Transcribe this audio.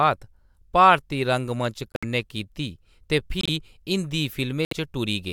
भारती रंगमंच कन्नै कीती ते फ्ही हिंदी फिल्में च टुरी